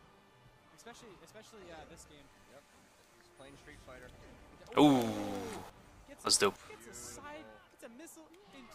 Ooh. That's dope.